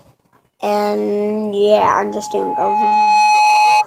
And yeah, I'm just doing a vlog.